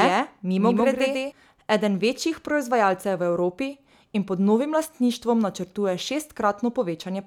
je, mimogrede, eden večjih proizvajalcev v Evropi in pod novim lastništvom načrtuje šestkratno povečanje